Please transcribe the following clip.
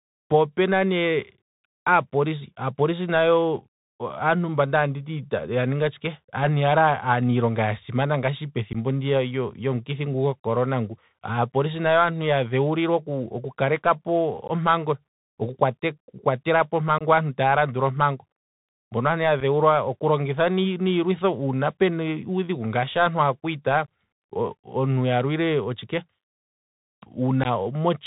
Po opena nee aapolisi, aapolisi aantu mba kwali anditi ya ninga tshike, aantu yali aaniilonga yasimana ngashi pethimbo ndi lyocorona ngu, aapolisi nayo aantu ya dhewulilwa oku kalekapo ompango, oku kwatelapo ompango aantu taya landula, mbono aantu ya dhewulwa oku longitha niilwitho uuna pena uudhigu, ngaashi aantu aakwita, aantu ya lwile otshike, uuna